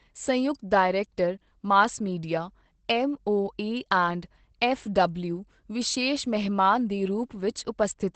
ਸੰਯੂਕਤ director mass media, MOA and FW ਵਿਸ਼ੇਸ਼ ਮਹਿਮਾਨ ਦੇ ਰੂਪ ਵਿੱਚ ਉਪਸਥਿਤ